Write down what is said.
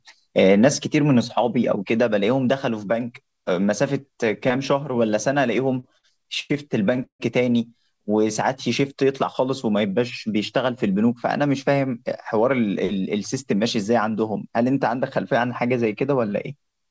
آه، ناس كتير من اصحابي او كده بلاقيهم دخلوا في بنك آه، مسافه كام شهر ولا سنه الاقيهم شيفت البنك تاني وساعات يشيفت يطلع خالص وما يبقاش بيشتغل في البنوك فانا مش فاهم حوار ال- ال- السيستم ماشي ازاي عندهم هل انت عندك خلفيه عن حاجه زي كده ولا ايه